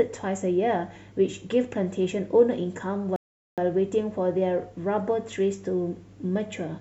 twice a year which gave plantation owners income while waiting for their rubber trees to mature